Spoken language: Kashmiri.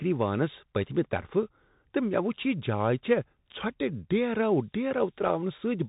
وانس پٔتۍمہ طرفہٕ تہٕ مےٚ وچھ ز یہ جاے چھےٚ ژھۄٹہ ڈیرو ڈیرو ترٛاونہٕ سۭتۍ